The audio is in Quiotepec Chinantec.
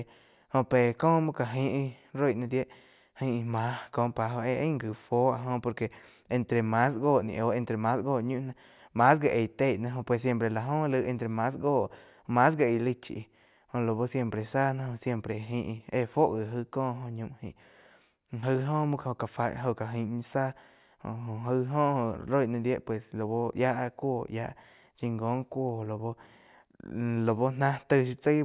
joh péh cóh muo já jain roi ná dié ain má cóh pa óh éh ain gi fuo áh jo por que entre mas go ni au entre mas gó niu mas gi ei tei náh jo pues siempre la joh laig entre mas ngo mas gi éh laih chí jó lau siempre záh siempre jain éh fui gi jaí cóh ñaum jain jaí oh oh ga fa oh gá jaín záh óh-óh jai oh roi ná dié pues lau yiá cuó yia chingon cúo lau. Lau ná taig shiu tzai